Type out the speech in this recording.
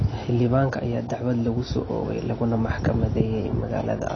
Xildhibaanka ayaa dacwad lagu soo oogay laguna maxkamadeeyay magaalada